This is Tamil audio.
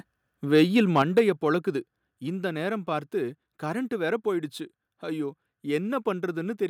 வெயில் மண்டைய பொளக்குது, இந்த நேரம் பார்த்து கரண்ட் வேற போயிடுச்சு, ஐயோ! என்ன பண்றதுனு